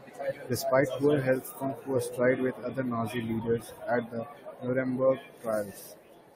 Despite poor health, Funk was tried with other Nazi leaders at the Nuremberg trials.